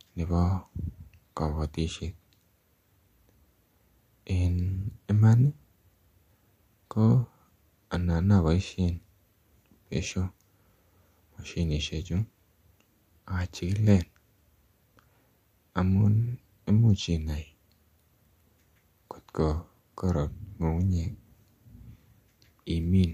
nebo kabatisiet en Iman ko anan aboisien besio mashinisiek achikilen amun imuch inai kotgo karoron ngungunyek iminen